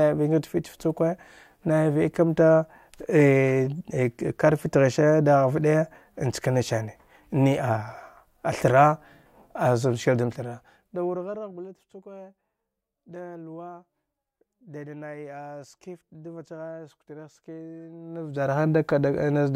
nai vaika na tfich fchuke nai vaikamta katfi thjishe dagh va de n cha kani sani ni a thra azud sil dam thara dawar ghara gule da fchukwe da luwa dida nai a skift dva chaghe suk trigh skii navjarha nada ka’ada kada na da